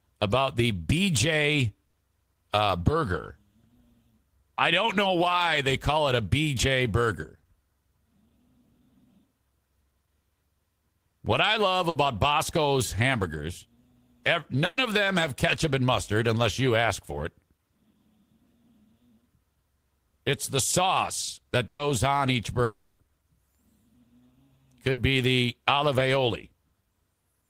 about the BJ uh, burger. I don't know why they call it a BJ burger. What I love about Bosco's hamburgers, none of them have ketchup and mustard unless you ask for it. It's the sauce that goes on each burger. Could be the olive aioli.